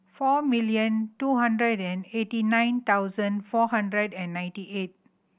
four million two hundred and eighty nine thousand four hundred and ninety eight